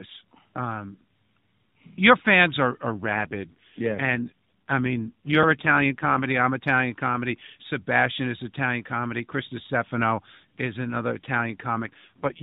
this. Um, your fans are, are rabid. Yeah. And I mean, you're Italian comedy, I'm Italian comedy, Sebastian is Italian comedy, Chris Stefano is another Italian comic. But